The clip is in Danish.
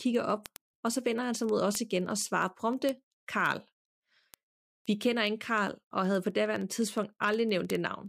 kigger op, og så vender han sig mod os igen og svarer prompte, Karl. Vi kender ikke Karl, og havde på daværende tidspunkt aldrig nævnt det navn.